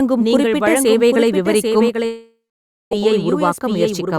நீங்கள் வழங்கும் குறிப்பிட்ட சேவைகளை விவரிக்கும் ஐ உருவாக்க முயற்சிக்கவும்.